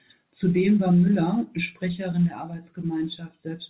Zudem war Müller Sprecherin der Arbeitsgemeinschaft